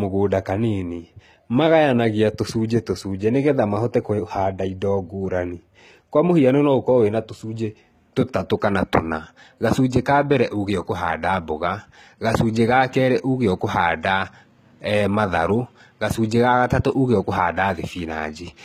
kamũgũnda kanini ,magayanagia tũcunjĩ tũcunjĩ, nĩgetha mahote kũhanda indo ngũrani. Kwa mũhiano no ũkorwo wĩna tũcunjĩ tũtatũ kana tũna. Gacunjĩ ka mbere uge ũkuhanda mboga, gacunjĩ ga kerĩ uge ũkũhanda matharũ, gacunjĩ ga gatatũ, uge ũkũhanda thibinanji,